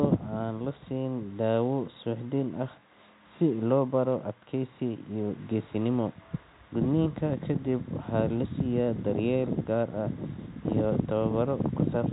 aan la siin dawo suuxdin ah, si loo baro adkaysi iyo geesinimo. Gudniinka kadib, waxaa la siiyaa daryeel gaar ah iyo tababarro ku saabsan